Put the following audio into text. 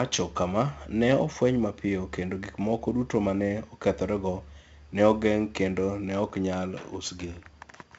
Owacho kama: "Ne ofweny mapiyo kendo gik moko duto ma ne okethorego ne ogeng' kendo ne ok nyal usgi.